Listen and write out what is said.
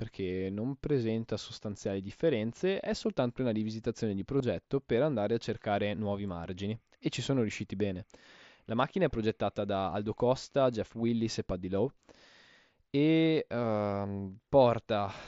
perché non presenta sostanziali differenze, è soltanto una rivisitazione di progetto per andare a cercare nuovi margini e ci sono riusciti bene. La macchina è progettata da Aldo Costa, Jeff Willis e Paddy Lowe e uh, porta